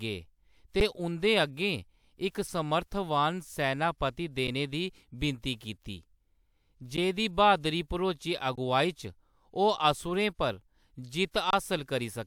गे ते उंʼदे अग्गें इक समर्थवान सैनापती देने दी विनती कीती, जेह्‌दी ब्हादरी भरोची अगुवाई च ओह्‌‌ असुरें पर जित्त हासल करी